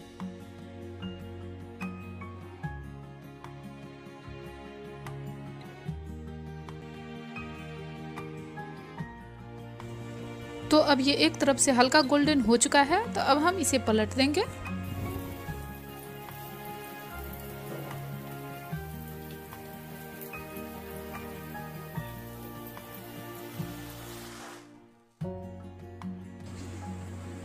तो अब ये एक तरफ से हल्का गोल्डन हो चुका है तो अब हम इसे पलट देंगे